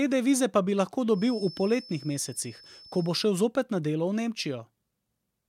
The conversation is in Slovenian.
devize pa bi lahko dobil v poletnih mesecih, ko bo šel zopet na delo v Nemčijo.